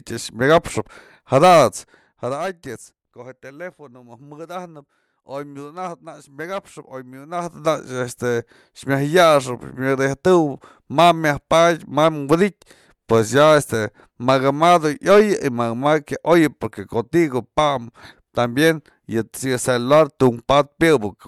ijtyë myëkapxëp jadat's jada'atyët's ko'o je telefono mëjk mëdajnëp oy mudunajtë nak myëkapxëp, oy mudunajtë nak este myaj yaxëp, myëyajtëwëp ma myajpadyë, mam wi'dityë pues ya este makama du yoyë y makama kyaoyë porque ko'o ti'i du pa'am tambien yë celular tunkë padpë yëbë